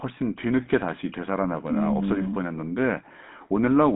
훨씬 뒤늦게 다시 되살아나거나 음. 없어질 뻔했는데 오늘날